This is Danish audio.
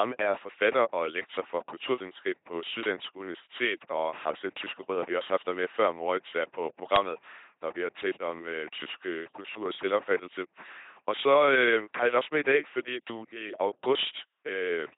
Schramm er forfatter og lektor for kulturvidenskab på Syddansk Universitet og har selv tyske rødder. Vi har også haft dig med før, Moritz er på programmet når vi har talt om øh, tysk øh, kultur og selvopfattelse. Og så øh, har jeg det også med i dag, fordi du i august øh,